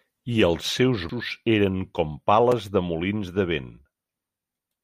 I els seus braços eren com pales de molins de vent.